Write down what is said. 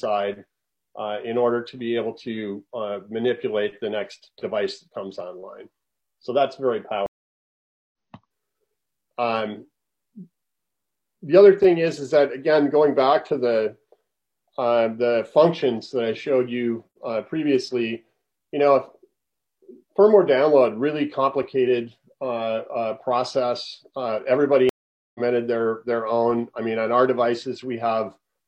side uh, in order to be able to uh, manipulate the next device that comes online. So that's very powerful. Um, the other thing is, is that again, going back to the uh, the functions that I showed you uh, previously, you know, firmware download really complicated uh, uh, process. everybody implemented their their own. I mean, on our devices, we have